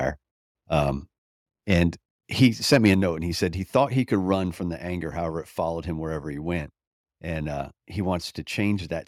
Um, and he sent me a note and he said he thought he could run from the anger, however, it followed him wherever he went. And uh, he wants to change that